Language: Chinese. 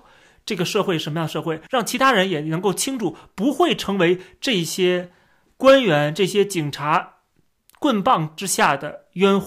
这个社会什么样的社会，让其他人也能够清楚，不会成为这些官员、这些警察。棍棒之下的冤